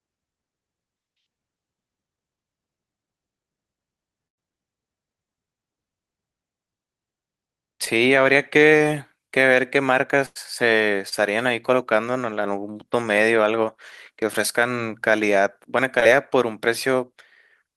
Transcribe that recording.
Sí, habría que, que ver qué marcas se estarían ahí colocando en el- algún punto medio, algo que ofrezcan calidad, buena calidad por un precio,